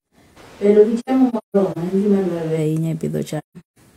Bedo gi chiemo moromo en gima dwarore ahinya e pidho cham.